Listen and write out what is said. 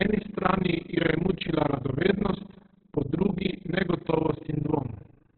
eni strani jo je mučila radovednost, po drugi negotovost in dvom.